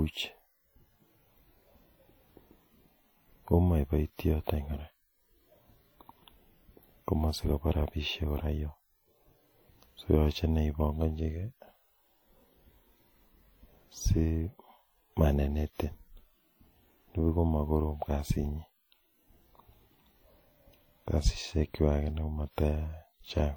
komache kiboityot en kora en kamasi kabo rabisiek ibankachike simanenetin nibuch kokorom kasit nyin kasisiek kwak komatachang